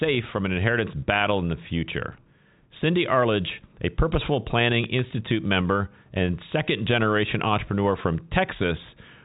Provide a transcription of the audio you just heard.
safe from an inheritance battle in the future? Cindy Arledge, a Purposeful Planning Institute member and second generation entrepreneur from Texas,